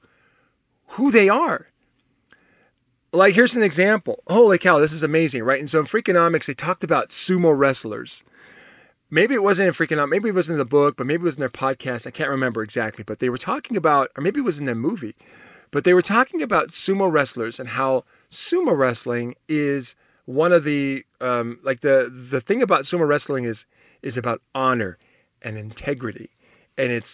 who they are. Like, here's an example. Holy cow, this is amazing, right? And so in Freakonomics, they talked about sumo wrestlers. Maybe it wasn't in Freakonomics, maybe it wasn't in the book, but maybe it was in their podcast. I can't remember exactly, but they were talking about, or maybe it was in their movie, but they were talking about sumo wrestlers and how sumo wrestling is one of the um, like the the thing about sumo wrestling is is about honor and integrity and it's